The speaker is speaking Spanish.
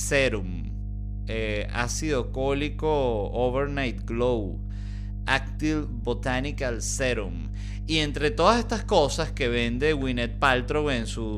serum, eh, ácido cólico overnight glow, Active Botanical Serum. Y entre todas estas cosas que vende Gwyneth Paltrow en su,